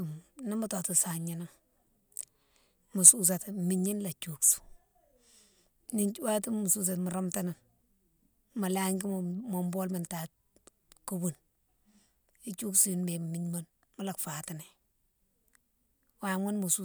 younne nimo totou sahigna nan mo sousati migna la diouksou, ni watima mo sousati mo roumtini, mo langui mo bolma date kouboune, idiouksou younne bé migne younne mola fatini, wamounne, mo